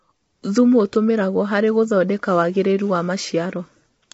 Thumu ũtũmĩragwo harĩ gũthondeka wagĩrĩru wa maciaro.